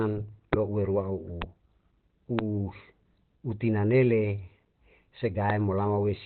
lo'ue rua'u u utina nele segae molama wesie